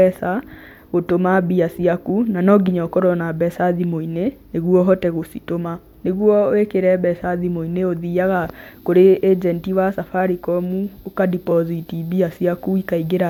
noũtũmĩre Mpesa gũtũma mbia ciaku na nonginya ũkorwe na mbeca thimũinĩ nĩguo ũhote gũcitũma, nĩgũo wĩkĩre mbeca thimũinĩ ũthiaga kũrĩ agent ya Safaricom ũga deposit mbia ciaku ikaingĩra